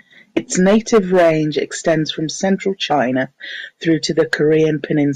Its native range extends from Central China through to the Korean